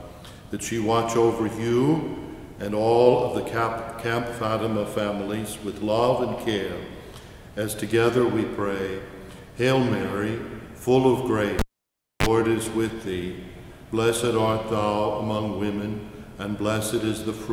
that she watch over you and all of the Camp, Camp Fatima families with love and care, as together we pray, Hail Mary, full of grace, Lord is with thee. Blessed art thou among women, and blessed is the